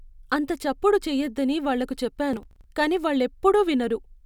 అంత చప్పుడు చెయ్యొద్దని వాళ్లకు చెప్పాను, కానీ వాళ్లెప్పుడూ వినరు.